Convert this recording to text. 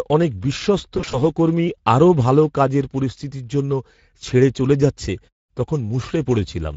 অনেক বিশ্বস্ত সহকর্মী আরও ভালো কাজের পরিস্থিতির জন্য ছেড়ে চলে যাচ্ছে, তখন মুষড়ে পড়েছিলাম।